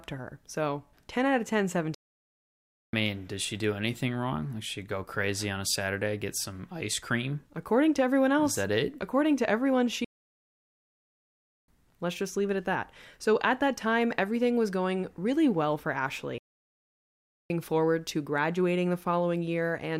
to her, so 10 out of 10 17 mean, did she do anything wrong? Like she go crazy on a Saturday, get some ice cream. According to everyone else, is that it? According to everyone, she Let's just leave it at that. So, at that time, everything was going really well for Ashley. looking forward to graduating the following year, and